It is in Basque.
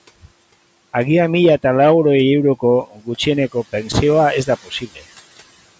Agian mila eta laurogei euroko gutxieneko pentsioa ez da posible.